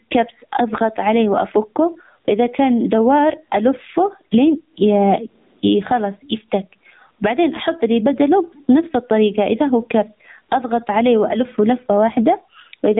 كبس أظغط عليه وأفكه، وإذا كان دوار ألفه لين ي- خلاص يفتك، وبعدين أحط اللي بدله بنفس الطريجة، إذا هو كبس أظغط عليه وألفه لفة واحدة، وإذا